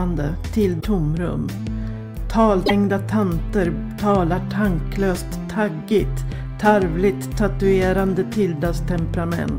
tilldömer tomrum. Talträngda tanter talar tanklöst, taggigt, tarvligt tatuerande Tildas temperament.